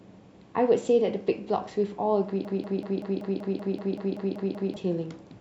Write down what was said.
I would say that the big blocks we've all agreed detailing